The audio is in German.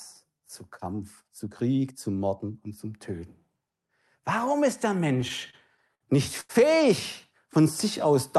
zu Kampf, zu Krieg, zu Morden und zum Töten? Warum ist der Mensch nicht fähig, von sich aus